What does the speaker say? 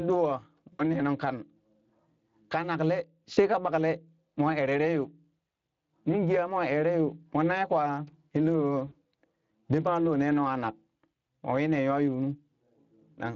doa mwon nee nunka kanakle sheeka ɓakle mwa erere yoo nin gee aa moo ere yoo mwan nanghe kwa ninlo bemma loo nee nungha nak moo wii nee nywa yuu nu